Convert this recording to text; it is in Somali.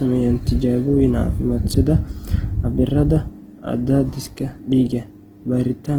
sameeyaan tijaabooyin caafimaad sida cabbiraadda cadaadiska dhiigga, baaritaanka